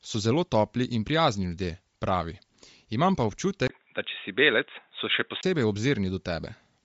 So zelo topli in prijazni ljudje, pravi: "Imam pa občutek, da če si belec, so še posebej obzirni do tebe.